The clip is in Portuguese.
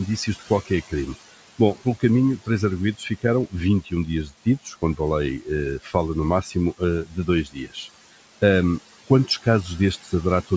indícios de qualquer crime. Bom, pelo caminho, três arguídos ficaram 21 dias detidos, quando a lei eh, fala no máximo eh, de dois dias. Um, quantos casos destes haverá todos os dias